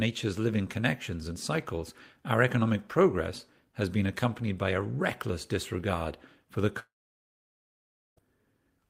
nature's living connections and cycles. Our economic progress has been accompanied by a reckless disregard for the